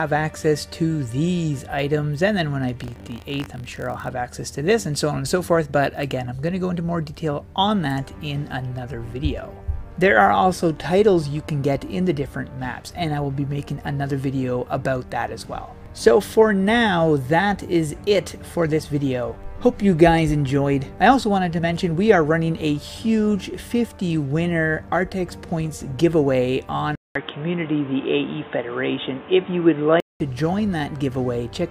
have access to these items, and then when I beat the 8th, I'm sure I'll have access to this, and so on and so forth, but again, I'm going to go into more detail on that in another video. There are also titles you can get in the different maps, and I will be making another video about that as well. So for now, that is it for this video. Hope you guys enjoyed. I also wanted to mention we are running a huge 50 winner Artix points giveaway on our community, the AE Federation. If you would like to join that giveaway, check